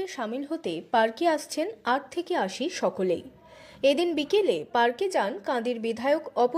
সামিল হতে পার্কে আসছেন আট থেকে আশি সকলেই এদিন বিকেলে পার্কে যান কাঁদির বিধায়ক অপূর্ব